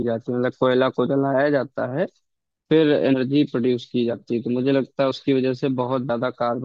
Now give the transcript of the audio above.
जाती है मतलब कोयला को जलाया जाता है फिर एनर्जी प्रोड्यूस की जाती है तो मुझे लगता है उसकी वजह से बहुत ज्यादा कार्बन